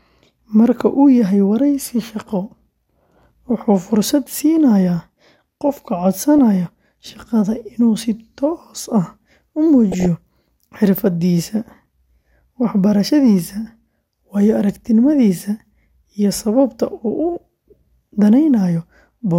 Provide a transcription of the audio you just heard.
marka uu yahay wareysi shaqo, wuxuu fursad siinayaa qofka codsanaya shaqada inuu si toos ah u muujiyo xirfadiisa, waxbarashadiisa, waayo-aragnimadiisa iyo sababta uu u daneynayo